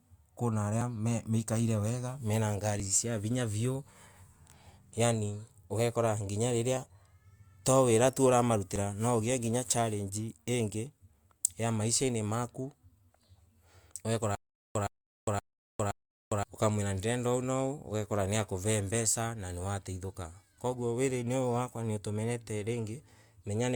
kwi na akia mekarite wega mena ngari cia vinya viu yaani ugakora nginyo riria to wira uria uramarulura nwa ugie challenge ingi maishari maku ugakora niakurere mbesa na watethia nasio koguo wira uyu wakwa nutumite menyane